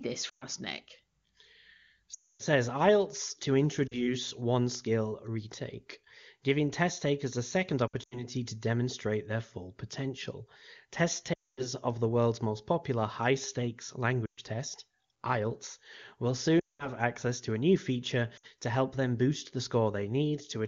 this for us, Nick? So says IELTS to introduce one skill retake giving test takers a second opportunity to demonstrate their full potential. Test of the world's most popular high stakes language test, IELTS, will soon access to a new feature to help them boost the score they need to